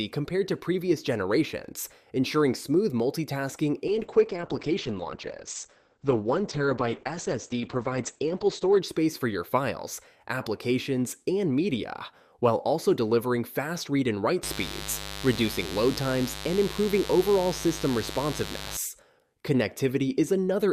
compared to previous generations, ensuring smooth multitasking and quick application launches. The 1TB SSD provides ample storage space for your files, applications, and media, while also delivering fast read and write speeds, reducing load times, and improving overall system responsiveness. Connectivity is another